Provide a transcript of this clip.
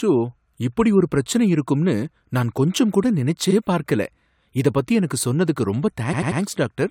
இப்படி ஒரு பிரச்சனை இருக்கும்னு நான் கொஞ்சம் கூட நினைச்சே பார்க்கல. இத பத்தி எனக்கு சொன்னதுக்கு ரொம்ப தேங்க்ஸ் டாக்டர்.